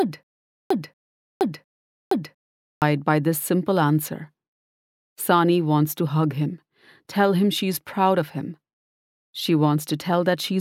satisfied by this simple answer. Sani wants to hug him, tell him she's proud of him. She wants to tell that she's